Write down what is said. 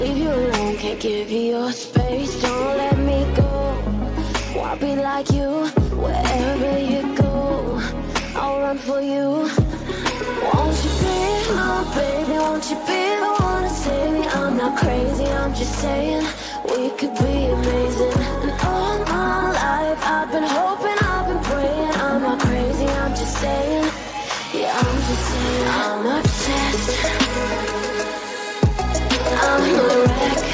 leave you alone, can't give you your space Don't let me go, I'll be like you Wherever you go, I'll run for you Won't you be my baby, won't you be the one to save me I'm not crazy, I'm just saying We could be amazing I've been hoping, I've been praying I'm not crazy, I'm just saying Yeah, I'm just saying I'm not